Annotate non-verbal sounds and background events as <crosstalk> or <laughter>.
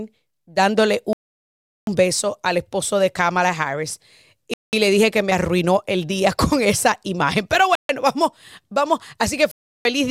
dándole un beso al esposo de Kamala Harris. Y le dije que me arruinó el día <laughs> con esa imagen. Pero bueno, vamos, vamos. Así que feliz